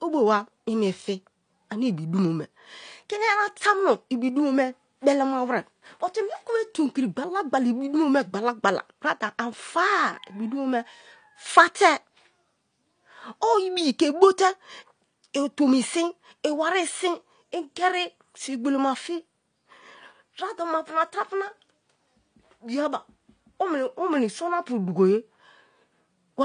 obo wa mie me fi ane ibi dumo me kini yana i amuno ibi dumo me belema wite but muku be tom kri gbala gbala ibi dumo gbala gbala rather ani fa-a, ibi dumo me fate o ibi ke boye tomi sin iwari sim ingeri sibi gboloma fi rather ma pu na tra pu na biga ba omini sono apu dugo ye wa